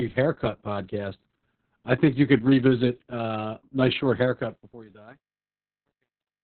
big haircut podcast. I think you could revisit uh, nice short haircut before you die. Okay, yeah,